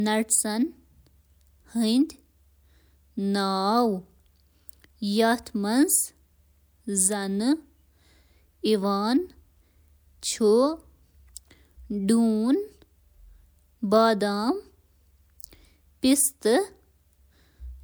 قٕسٕم، یِمَن منٛز شٲمِل: بادام: کاجوز، پستہٕ،